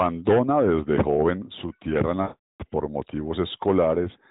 Abandona desde joven su tierra por motivos escolares